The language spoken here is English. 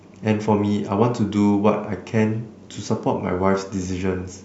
and for me I want to do what I can to support my wife decisions